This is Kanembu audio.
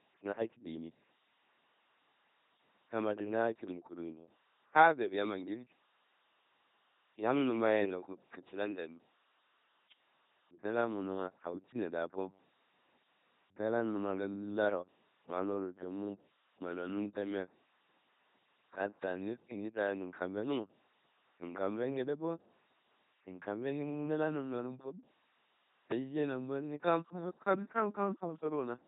na akedi njei, kam adi na akedin kodowo njei hadur yammayi njeli. Yamnummaye n ndoku kicilan dami. Ndlanumma awo tina da bo, ndlanumma gillaro manun rimu mananun tamia adi da ni ni da ninkambenummuwo ninkambe ngede bo. Ninkambe ni ndlanum nonumbu ayiye nonumbu ni kam fasuru na.